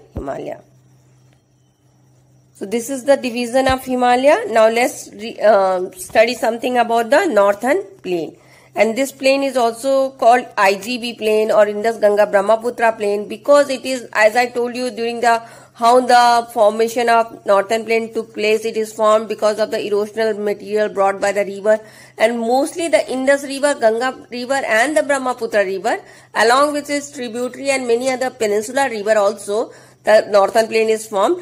Himalaya So this is the division of Himalaya. Now let's re, uh, study something about the northern plain. And this plain is also called IGB plain or Indus Ganga Brahmaputra plain because it is, as I told you during the uh, how the formation of northern plain took place it is formed because of the erosional material brought by the river and mostly the indus river ganga river and the brahmaputra river along with its tributary and many other peninsula river also the northern plain is formed